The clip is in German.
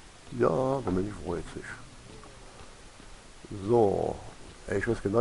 Ja, ich freut sich. So. Ich weiß genau,